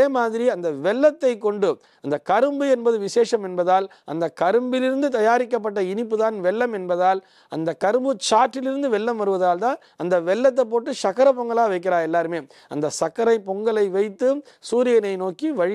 மாதிரி அந்த வெள்ளத்தை கொண்டு அந்த கரும்பு என்பது விசேஷம் என்பதால் அந்த கரும்பிலிருந்து தயாரிக்கப்பட்ட இனிப்பு தான் வெள்ளம் என்பதால் அந்த கரும்பு சாற்றிலிருந்து வெள்ளம் வருவதால் தான் அந்த வெள்ளத்தை போட்டு சக்கரை பொங்கலாக வைக்கிறா எல்லாருமே அந்த சக்கரை பொங்கலை வைத்து சூரியனை நோக்கி